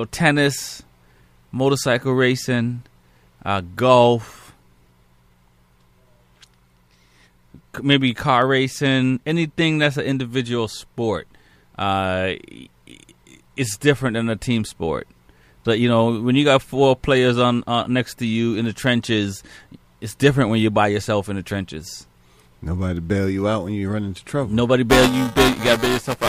tennis, motorcycle racing, uh, golf, maybe car racing, anything that's an individual sport. Uh, it's different than a team sport. But you know, when you got four players on uh, next to you in the trenches, it's different when you're by yourself in the trenches. Nobody bail you out when you run into trouble. Nobody bail you. Bail, you got to bail yourself out